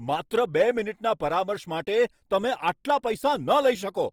માત્ર બે મિનિટના પરામર્શ માટે તમે આટલા પૈસા ન લઈ શકો!